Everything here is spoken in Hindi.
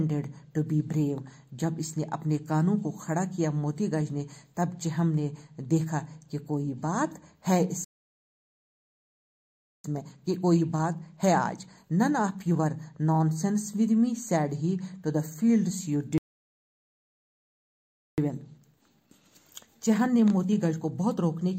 टू बी ब्रेव जब इसने अपने कानों को खड़ा किया मोती गज ने तब जहम ने देखा कि कोई बात है इसमें कि कोई बात है आज none of your nonsense with me said he to the fields you devil Chihun ने मोती गज को बहुत रोकने